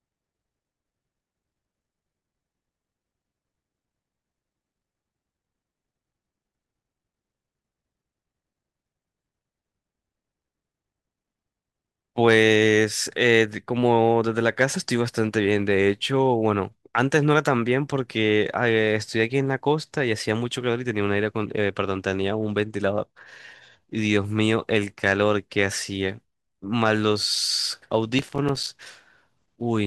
Pues eh, de- como desde la casa estoy bastante bien. De hecho, bueno, antes no era tan bien porque eh, estoy aquí en la costa y hacía mucho calor y tenía un aire, acon- eh, perdón, tenía un ventilador. Y Dios mío, el calor que hacía. Más los audífonos. Uy,